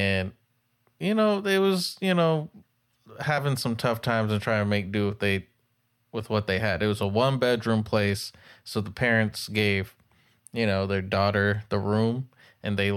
and you know they was you know having some tough times and trying to make do with they with what they had. It was a one bedroom place, so the parents gave you know their daughter the room, and they